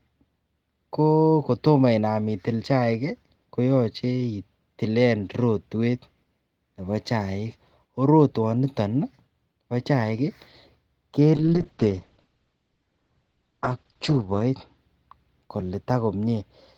ko kotomo inaam itil chaik ko yoche itilen rotwet nebo chaik, ko rotwoniton no chaik kelite ak chuboit kolitak komnye